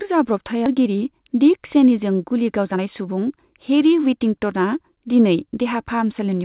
जाब्रबथायाव हादोरगिरि डिक चेनीजों गुलि गावजानाय सुबुं हेरी व्हिटिंटना दिनै देहा फाहामसालिनिफ्राय